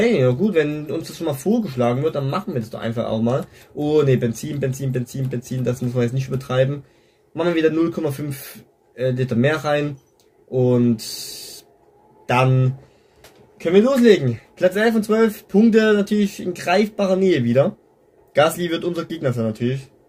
na gut, wenn uns das schon mal vorgeschlagen wird, dann machen wir das doch einfach auch mal. Oh ne, Benzin, Benzin, Benzin, Benzin, das muss man jetzt nicht übertreiben. Machen wir wieder 0,5 äh, Liter mehr rein und dann können wir loslegen. Platz 11 und 12 Punkte natürlich in greifbarer Nähe wieder. Gasly wird unser Gegner sein natürlich.